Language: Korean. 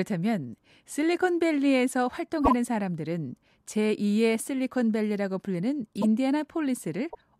그렇다면 실리콘밸리에서 활동하는 사람들은 제2의 실리콘밸리라고 불리는 인디애나폴리스를